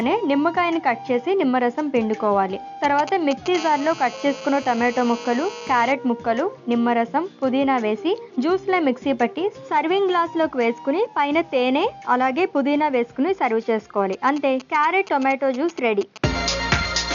నిమ్మకాయని కట్ చేసి నిమ్మరసం పిండుకోవాలి తర్వాత మిక్సీ లో కట్ చేసుకున్న టొమాటో ముక్కలు క్యారెట్ ముక్కలు నిమ్మరసం పుదీనా వేసి జ్యూస్లో మిక్సీ పట్టి సర్వింగ్ గ్లాస్లోకి వేసుకుని పైన తేనె అలాగే పుదీనా వేసుకుని సర్వ్ చేసుకోవాలి అంతే క్యారెట్ టొమాటో జ్యూస్ రెడీ